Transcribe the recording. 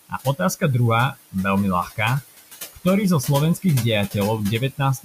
A otázka druhá, veľmi ľahká, ktorý zo slovenských dejateľov 19.